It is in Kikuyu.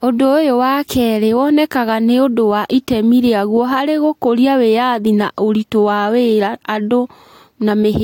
Ũndũ ũyũ wa kerĩ wonekaga nĩ ũndũ wa itemi rĩaguo harĩ gũkũria wĩyathi na ũritũ wa wĩra andũ na